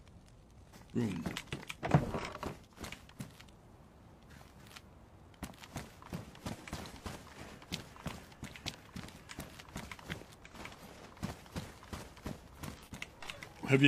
Have you